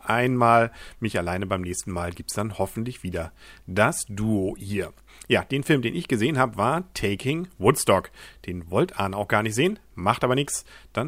einmal, mich alleine beim nächsten Mal gibt es dann hoffentlich wieder das Duo hier. Ja, den Film, den ich gesehen habe, war Taking Woodstock. Den wollte Arne auch gar nicht sehen, macht aber nichts, dann